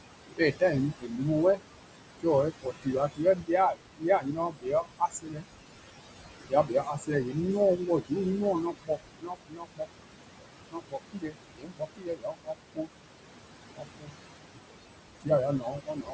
eh no-a 'on 'suh eh-: 'dhu, eh :korn ti :due 'de 'on 'de-di-a 'nynor kpa 'da accident 'di, or kpa 'de caaident 'di, 'de 'on 'duo-or, 'on 'wluh :zuku' 'de 'on 'duo-or 'on kpa-uh-' 'on kpa-or, 'on kpa-or 'pileh 'i :yee' or 'puh-', or 'puh-'. Ti :dao' :yee' or :ne-'